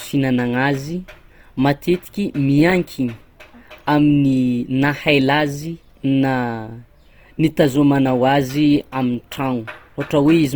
hinanagna azy matetiky miankigny amin'ny nahaila azy na nitazomanao azy amin'ny tragno ohatra hoe izy